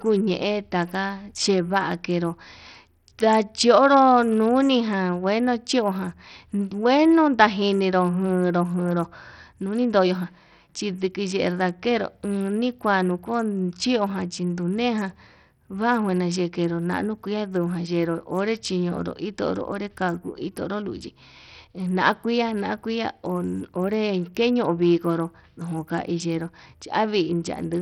ñe'eta taka cheva'a kenró ndachioro nuniján nenuu chioján njueno ndainiro njuniró nuni ndoyoján chidikiye ndakenró, unikuanu chioján uneján huajununa xhikenru nanu kue nduka yenró ni chino'i itonró nda'a kutu ichonro luchi enana kuia na kuia ho onré keño'o vikonró unka iyenró chi avii ndanuka